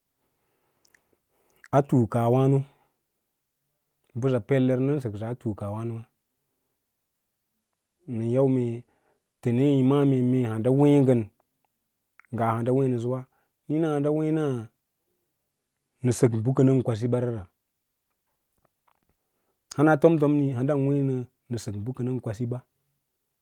A tunkwâno mbəsa peler nən səksə a tuukara’nowâ, nən yau mee təne yí ma’à mee handa wěě handa wěěna nə sək bə kənən kwasī ɓa ra ra hana tomtomir handau weẽ nə nəsək bə kənən kwasi ɓa